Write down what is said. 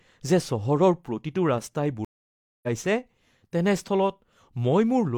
যে চহৰৰ প্ৰতিটো ৰাস্তাই পেলাইছে, তেনেস্থলত মই মোৰ